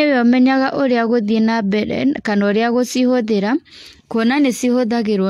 nĩwe ũmenyaga ũrĩa agũthiĩ na mbere kana ũrĩa agũcihũthĩra, kuona nĩ cihũthagĩrwo